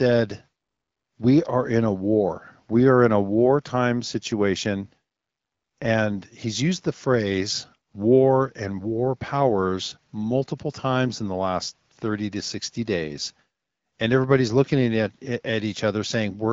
said, We are in a war? We are in a wartime situation. And he's used the phrase war and war powers multiple times in the last 30 to 60 days. And everybody's looking at, at each other saying, We're,